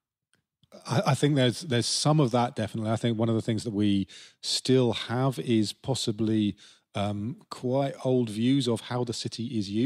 I, think there's there's some of that definitely. I think one of the things that we still have is possibly um, quite old views of how the city is